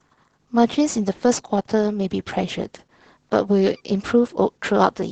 margins in the first quarter may be pressured but will improve all throughout the